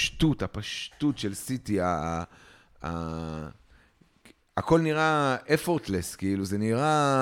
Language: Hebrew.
הפשטות של סיטי, ה... ה... הכל נראה effortless, כאילו, זה נראה